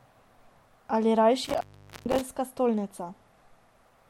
Ali rajši Arhangelska stolnica.